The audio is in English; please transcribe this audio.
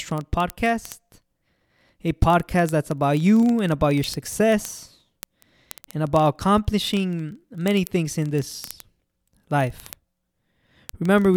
Restaurant podcast, a podcast that's about you and about your success and about accomplishing many things in this life. Remember, we